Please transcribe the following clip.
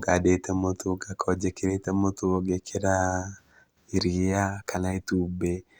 ngandĩte mũtu, ngakorwo njĩkĩrĩte mũtu, ngekĩra iria kana itumbĩ,